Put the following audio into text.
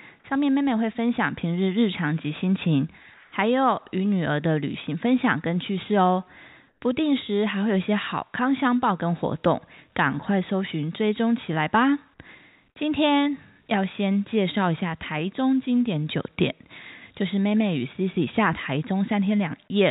上面妹妹会分享平日日常及心情，还有与女儿的旅行分享跟趣事哦。不定时还会有一些好康相报跟活动，赶快搜寻追踪起来吧。今天要先介绍一下台中经典酒店，就是妹妹与 Cici 下台中三天两夜